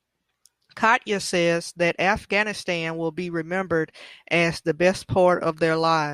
Katya says that Afghanistan will be remembered as the best part of their